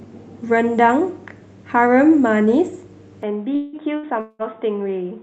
rendang Harum Manis and B Q Sambal sting ray